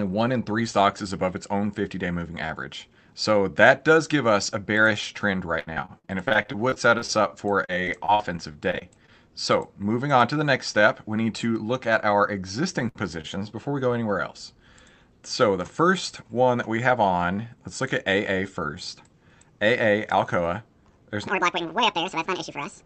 one in three stocks is above its own 50 day moving average. So that does give us a bearish trend right now. And in fact, it would set us up for a offensive day. So moving on to the next step, we need to look at our existing positions before we go anywhere else. So the first one that we have on, let's look at AA first. AA, Alcoa. There's an order block waiting way up there, so that's not an issue for us. Uh,